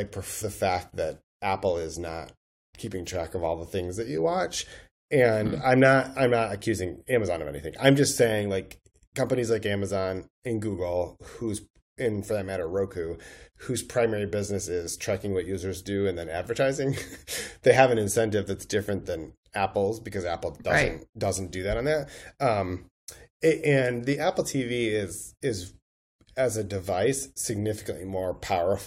prefer the fact that Apple is not keeping track of all the things that you watch. And mm-hmm. I'm not I'm not accusing Amazon of anything. I'm just saying like companies like Amazon and Google, who's and for that matter Roku, whose primary business is tracking what users do and then advertising, they have an incentive that's different than Apple's because Apple doesn't right. doesn't do that on that. Um, and the Apple TV is is as a device significantly more powerful